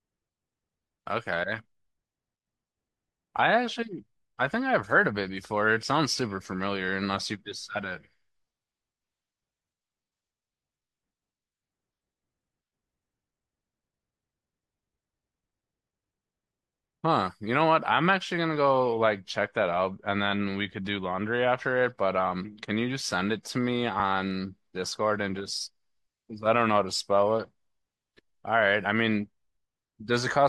Okay. I actually I think I've heard of it before. It sounds super familiar unless you just said it. Huh. You know what? I'm actually gonna go like check that out and then we could do laundry after it. But um can you just send it to me on Discord and just 'cause I don't know how to spell it. All right. I mean Does it cost